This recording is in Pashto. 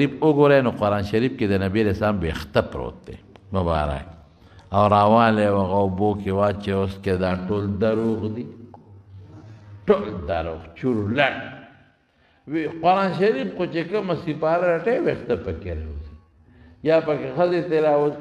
وګورئ نو قرآن شریف کې د نبی علیه السلام ویښته پروت دی مبارک او راوالی یې هغه اوبو کې واچوي اوس کې دا ټول دروغ دي ټول دروغ چورلټ وی قرآن شریف خو چې کومه سپاره رټې ویښته پکې راوځي یا پکې خزه تلاوت